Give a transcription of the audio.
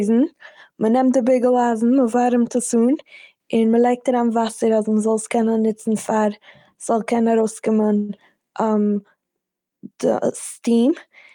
מ'נעמט די ביגל אייזן, מ'ווארעמט עס אן און מ'לייגט אריין וואסער אז מ'זאל עס קענען נוצן פאר- ס'זאל קענען ארויסקומען די סטים,